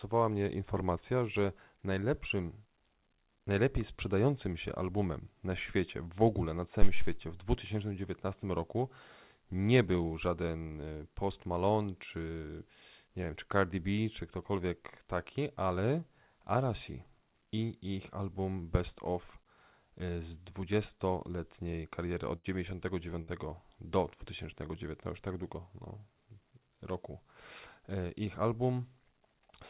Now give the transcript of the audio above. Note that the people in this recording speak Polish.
mnie informacja, że najlepszym, najlepiej sprzedającym się albumem na świecie, w ogóle na całym świecie w 2019 roku nie był żaden y, Post Malone, czy nie wiem, czy Cardi B, czy ktokolwiek taki, ale Arashi i ich album Best of y, z 20-letniej kariery od 99 do 2019, już tak długo, no, roku. E, ich album